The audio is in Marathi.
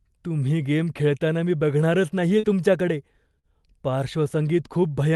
तुम्ही गेम खेळताना मी बघणारच नाहीये तुमच्याकडे. पार्श्वसंगीत खूप